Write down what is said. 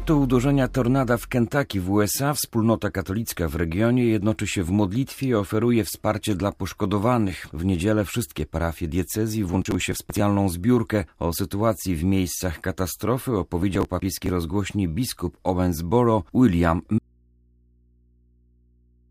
uderzenia tornada w Kentucky w USA wspólnota katolicka w regionie jednoczy się w modlitwie i oferuje wsparcie dla poszkodowanych. W niedzielę wszystkie parafie diecezji włączyły się w specjalną zbiórkę. O sytuacji w miejscach katastrofy opowiedział papieski rozgłośni biskup Owensboro William